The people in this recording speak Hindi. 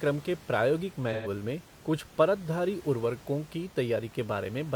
के प्रायोगिक मैनुअल में कुछ परतधारी उर्वरकों की तैयारी के बारे में